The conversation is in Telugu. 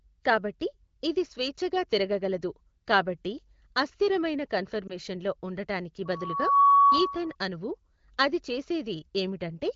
కాబట్టి ఇది స్వేచ్ఛగా తిరగగలదు కాబట్టి అస్థిరమైన కన్ఫర్మేషన్ లో ఉండటానికి బదులుగా ఈథేన్ అణువు, అది చేసేది ఏమిటంటే,